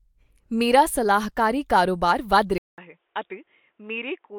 ਮੇਰਾ ਸਲਾਹਕਾਰੀ ਕਾਰੋਬਾਰ ਵਧ ਰਿਹਾ ਹੈ, ਅਤੇ ਮੇਰੇ ਕੋਲ